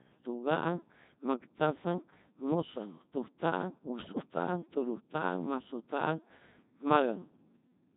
tugaaŋ, mactazaŋ, mʉzaŋ, tujtaaŋ, wʉjtujtaaŋ, tugurujtaaŋ, maxtujtaaŋ, magaŋ